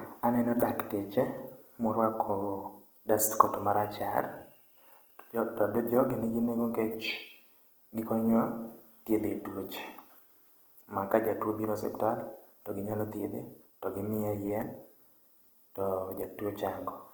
aneno dakteche moruako dustcoat marachar.J ogi nigi nengo nikech gi konyo dhiedho tuoche. Ma ka jatuo obiro osiptal to gi nyalo dhiedhe to gi miye yien to jatuo chango.